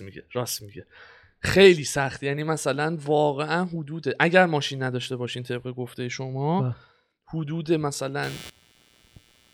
میگه راست میگه خیلی سخت یعنی مثلا واقعا حدود اگر ماشین نداشته باشین طبق گفته شما بله. حدود مثلا